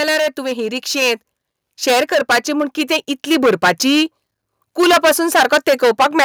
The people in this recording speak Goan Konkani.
केल्या रे तुवें ही रिक्षेंत? शॅर करपाची म्हूण कितें इतली भरपाची? कुलो पासून सारको तेंकोवपाक